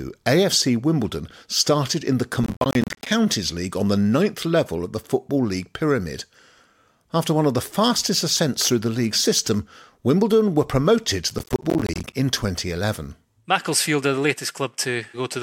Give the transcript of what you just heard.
AFC Wimbledon started in the Combined Counties League on the ninth level of the Football League pyramid. After one of the fastest ascents through the league system, Wimbledon were promoted to the Football League in 2011. Macclesfield are the latest club to go to